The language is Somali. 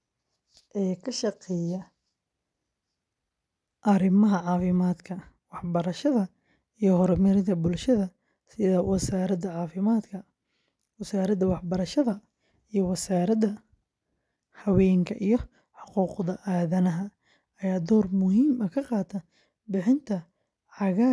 ee ka shaqeeya arrimaha caafimaadka, waxbarashada iyo horumarinta bulshada sida Wasaaradda Caafimaadka, Wasaaradda Waxbarashada, iyo Wasaaradda Haweenka iyo Xuquuqda Aadanaha ayaa door muhiim ah ka qaata bixinta caagagga